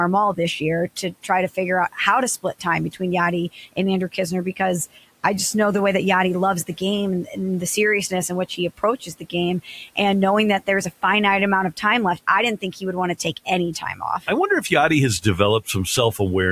Marmol this year to try to figure out how to split time between Yadi and Andrew Knizner because I just know the way that Yadi loves the game and, and the seriousness in which he approaches the game. And knowing that there's a finite amount of time left, I didn't think he would want to take any time off. I wonder if Yadi has developed some self awareness